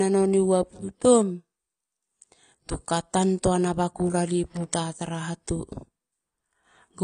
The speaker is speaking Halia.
nona wapu tom. tu katan tuana bakura li puta tara hatu.